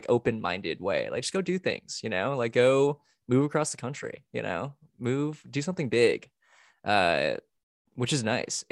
open-minded way like just go do things you know like go move across the country you know move do something big uh which is nice